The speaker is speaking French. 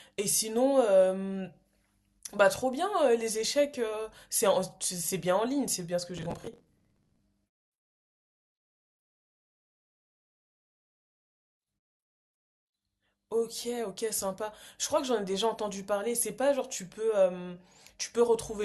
Et sinon, euh, Bah trop bien, euh, les échecs, euh, c'est en- c'est c'est bien en ligne, c'est bien ce que j'ai compris. Ok, ok, sympa. Je crois que j'en ai déjà entendu parler. C'est pas genre tu peux, euh, tu peux retrouver